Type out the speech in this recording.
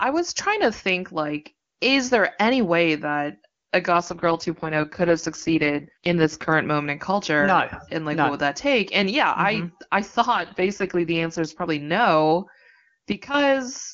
I was trying to think, like, is there any way that a Gossip Girl 2.0 could have succeeded in this current moment in culture? No. And like, no. what would that take? And yeah, mm-hmm. I, I thought basically the answer is probably no because